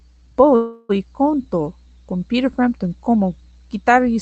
Bowie contó con Peter Frampton como guitarrista